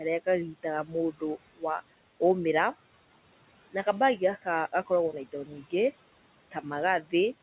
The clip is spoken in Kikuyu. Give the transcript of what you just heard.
karĩa karigitaga mũndũ waumĩra, na kambagi gaka gakoragwo na indo nyingi, ta magathĩ,